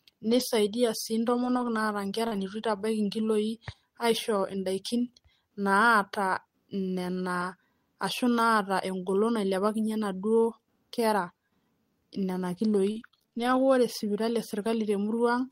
nisaidia sii intomonok naata inkera netu itabaiki inkiloi aisho indaikin naata inena ashu naata engolon nailepakinyie inaduo kera nena kiloi niaku ore sipitali esirkali temurua ang